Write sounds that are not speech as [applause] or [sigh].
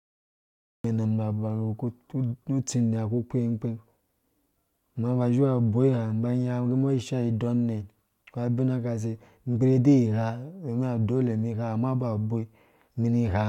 amenam aba [hesitation] wuru utsindia kukpengkpeng unga ba si wea uboi ha iba inya agɛ umbɔ ishaa idɔna nɛ koabin kase nnpiri idi gha unga wu dole mi igha ama awunboi unum mi iga